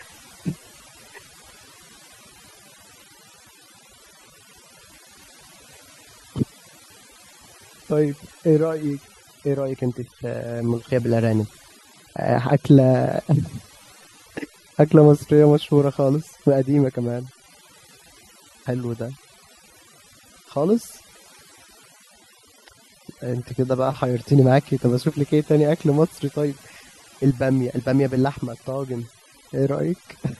طيب ايه رأيك ايه رأيك انت في آه، ملوخية بالارانب أكلة أكلة مصرية مشهورة خالص وقديمة كمان حلو ده خالص انت كده بقى حيرتيني معاكي طب اشوف لك ايه تاني اكل مصري طيب البامية البامية باللحمة الطاجن ايه رأيك